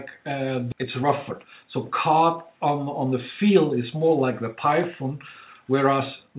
the It's rougher. So carp on, on the field is more like the python, whereas